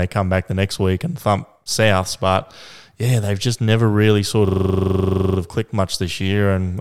they come back the next week and thump Souths. But yeah, they've just never really sort of clicked much this year. And